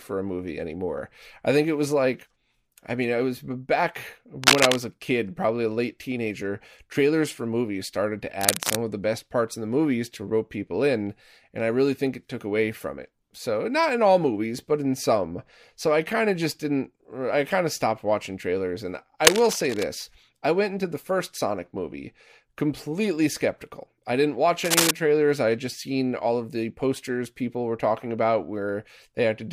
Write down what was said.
for a movie anymore. I think it was like I mean, I was back when I was a kid, probably a late teenager. Trailers for movies started to add some of the best parts in the movies to rope people in, and I really think it took away from it. So, not in all movies, but in some. So, I kind of just didn't, I kind of stopped watching trailers. And I will say this I went into the first Sonic movie completely skeptical. I didn't watch any of the trailers. I had just seen all of the posters people were talking about where they had to